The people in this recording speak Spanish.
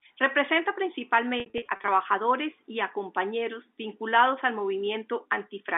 Representa principalmente a trabajadores y a compañeros vinculados al movimiento